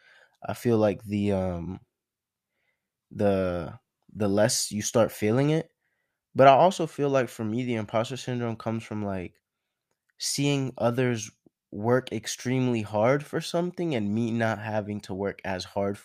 I feel like the um the the less you start feeling it. But I also feel like for me the imposter syndrome comes from like seeing others work extremely hard for something and me not having to work as hard